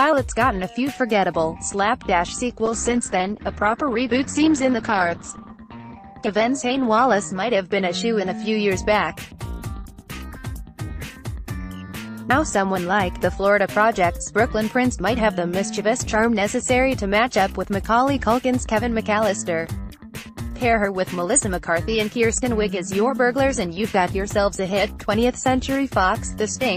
while it's gotten a few forgettable, slapdash sequels since then, a proper reboot seems in the cards. Evans Hayne Wallace might have been a shoe in a few years back. Now someone like the Florida Project's Brooklyn Prince might have the mischievous charm necessary to match up with Macaulay Culkin's Kevin McAllister. Pair her with Melissa McCarthy and Kristen Wiig as your burglars and you've got yourselves a hit. 20th Century Fox, The Sting,